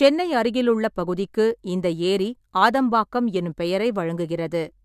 சென்னை அருகிலுள்ள பகுதிக்கு இந்த ஏரி ஆதம்பாக்கம் எனும் பெயரை வழங்குகிறது.